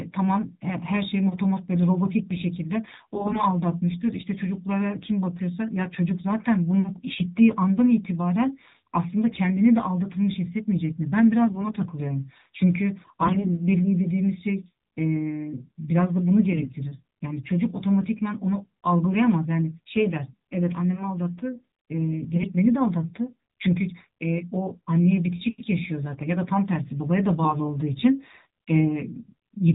tamam e, her şey motomot böyle robotik bir şekilde o onu aldatmıştır. İşte çocuklara kim bakıyorsa ya çocuk zaten bunu işittiği andan itibaren aslında kendini de aldatılmış hissetmeyecek mi? Ben biraz buna takılıyorum. Çünkü aile birliği dediğimiz şey e, biraz da bunu gerektirir. Yani çocuk otomatikman onu algılayamaz. Yani şey der, evet annemi aldattı, e, direkt beni de aldattı. Çünkü e, o anneye bitişik yaşıyor zaten ya da tam tersi babaya da bağlı olduğu için e,